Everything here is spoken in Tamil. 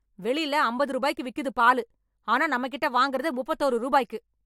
வெளிலஅம்பது ரூபாய்க்கு விக்குது பாலு, ஆனா நம்ம கிட்ட வாங்குறது முப்பது ஒரு ரூபாய்க்கு